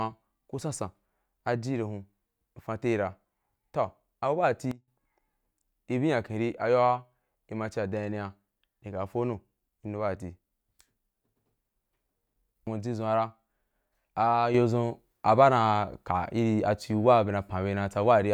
ku san san, a ji ra hun, m’fan te re. Toh, abu ba da ti ri bī yi nya ken ri, a yo ‘a, i’ma cí wa dan yi ni a ní ri ka fo nu gi nu ba ta ti. M moji ji dʒun a ra, a yo dʒun a ba na ka i cin bu ba bye na pan bye na tsa by ba ri